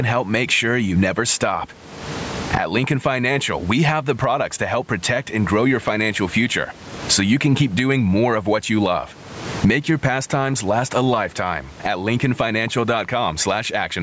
help make sure you never stop. At Lincoln Financial, we have the products to help protect and grow your financial future so you can keep doing more of what you love. Make your pastimes last a lifetime at lincolnfinancial.com slash action